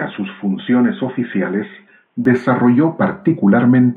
a sus funciones oficiales, desarrolló particularmente